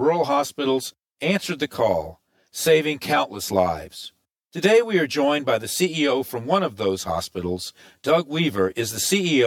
rural hospitals answered the call, saving countless lives. Today, we are joined by the CEO from one of those hospitals. Doug Weaver is the CEO